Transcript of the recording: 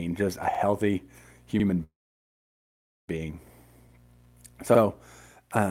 mean? Just a healthy human being. So,